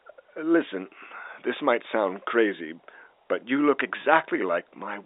Listen, this might sound crazy, but you look exactly like my